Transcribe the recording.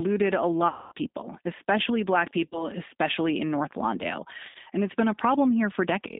eluded a lot people, especially Black people, especially in North Lawndale. And it's been a problem here for decades.